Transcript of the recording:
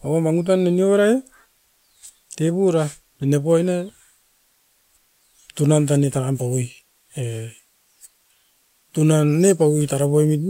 Awa mangu tan nini warai e tepu ra nini poi'ne, tunan tan i taran pau'oi a, e tunan ne paui tara poimit